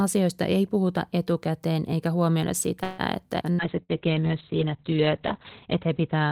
asioista ei puhuta etukäteen eikä huomioida sitä, että naiset tekee myös siinä työtä, että he pitää,